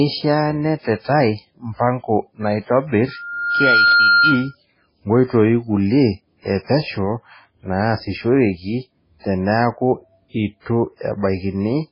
Keishaa netetai mpango naitobirr KICD nkoitoikulie epesho naasishoreki teneaku itu ebaikini